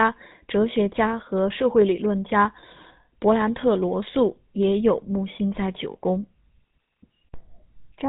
家、哲学家和社会理论家伯兰特·罗素也有木星在九宫。占